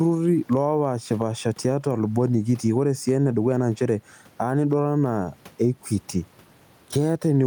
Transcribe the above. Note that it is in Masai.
iturrruri lopaashipasha tiatua ilubot nikitii ore sii enedukuya naa nchere anidol anaa equity keeta